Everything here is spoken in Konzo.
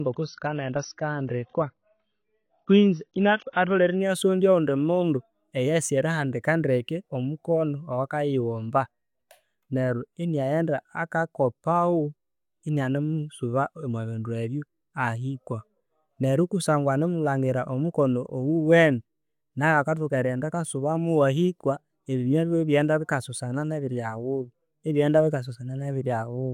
ngoko sikanaenda sikahandikwa kwinzi anatholere iniasondya owundi mundu eyasi erihandika ndeke omukono owakayioghomba neryo inaenda akakopawo inanemusuba omwa bindu ebyo ahikwa neryo kusangwa anemulingira omukono owiwene, nayo akathka erigjenda akasuba muwo ahikwaebinywa biwe ibyaghenda bikasosona nebiri ahaghulu ibyaghenda bikasosana nebiri ahaghulhu.